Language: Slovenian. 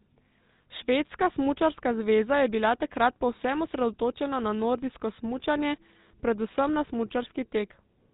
Švedska smučarska zveza je bila takrat povsem osredotočena na nordijsko smučanje, predvsem na smučarski tek.